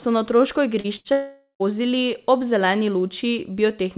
so na otroško igrišče navozili ob zeleni luči